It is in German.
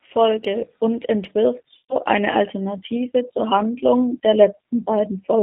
Folge und entwirft so eine Alternative zur Handlung der letzten beiden